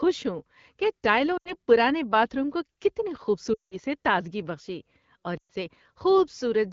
خوش ہوں کہ ٹائلوں پرانے باتھ روم کو کتنی خوبصورتی سے تازگی بخشی اور اسے خوبصورت